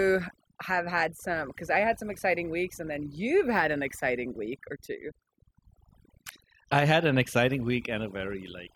have had some cuz I had some exciting weeks and then you've had an exciting week or two. I had an exciting week and a very like